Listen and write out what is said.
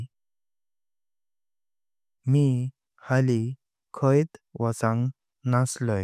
मि हाळी खाइत वाचंग नासलाइ